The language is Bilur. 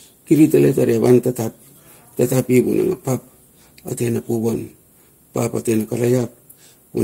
kiri talei tar ia van tatapi, vunang a pap atena puvan. Apap atena kalaiap